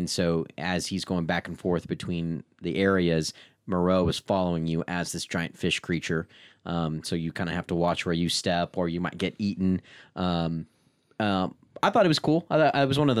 so as he's going back and forth between the areas, Moreau is following you as this giant fish creature. Um, so you kind of have to watch where you step, or you might get eaten. Um, uh, I thought it was cool. I thought it was one of